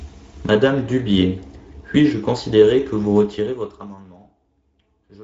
Madame Dubié, puis-je considérer que vous retirez votre amendement ? Je